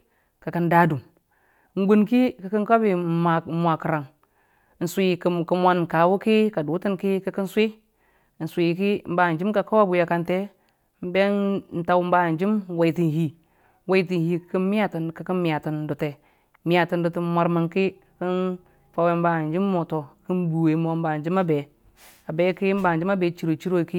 kikən dadum gun ki kən kabi mwa kərang switən ki mwan kawe ki kən swi, switən ki a kobiyewa kan, koboye wa kante ki kən tau hanjim waitən hi miyatən kikən miyatən dʊte miyatən dʊte mwarmənki fanwe hanji mo be chiro chiroyi a chiro chironi ki.